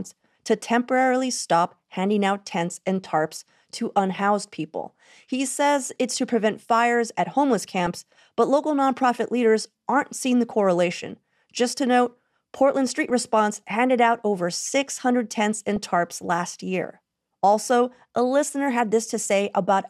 to temporarily stop handing out tents and tarps to unhoused people. He says it's to prevent fires at homeless camps, but local nonprofit leaders aren't seeing the correlation. Just to note, Portland Street Response handed out over 600 tents and tarps last year. Also, a listener had this to say about